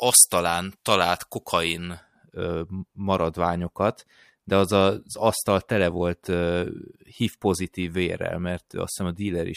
asztalán talált kokain uh, maradványokat, de az a, az asztal tele volt uh, HIV pozitív vérrel, mert azt hiszem a dealer is